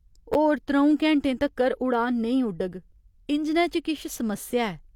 होर त्र'ऊं घैंटे तक्कर उड़ान नेईं उडग। इंजनै च किश समस्या ऐ।